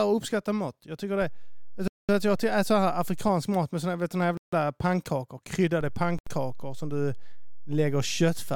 och uppskattar mat. Jag tycker det. Alltså, jag tycker, alltså, så här afrikansk mat med såna, här jävla pannkakor, kryddade pannkakor som du lägger köttfärs